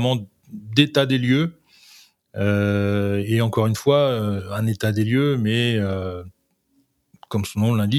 d'état des lieux. Euh, et encore une fois, un état des lieux, mais comme son nom l'indique,